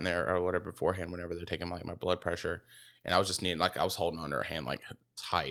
there or whatever beforehand whenever they're taking like my blood pressure and i was just needing like i was holding on to her hand like tight